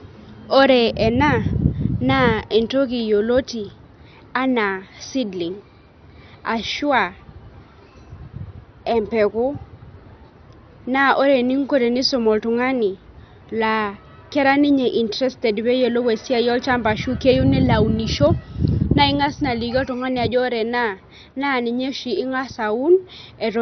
Ore ena naa entoki yioloti aanaa seedling Ashua empeku, naa ore eninko tenisum oltungani naa kera ninye interested esiai olchampa ashu keyieu nelo aaku aunisho, naa ingas naa aliki oltungani ajo ore ena, naa ninye oshi ingas aun,